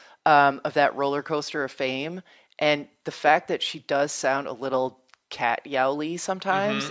um, of that roller coaster of fame. And the fact that she does sound a little cat yowly sometimes mm-hmm.